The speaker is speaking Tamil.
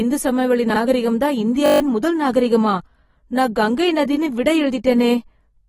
இந்து சமவெளி நாகரிகம் தான் இந்தியாவின் முதல் நாகரிகமா, நான் கங்கை நதின்னு விடை எழுதிட்டேனே,